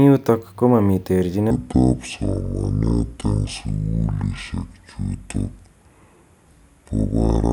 yutok komami terchinet ab somanet eng sukulishek chutok ba barak